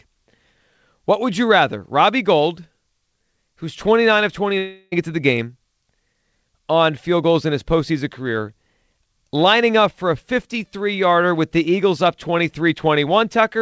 What would you rather, Robbie Gould? who's 29 of 29 into the game on field goals in his postseason career, lining up for a 53 yarder with the Eagles up 23 21, Tucker?